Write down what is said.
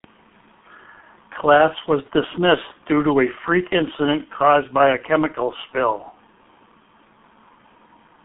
Class was dismissed due to a freak incident caused by a chemical spill.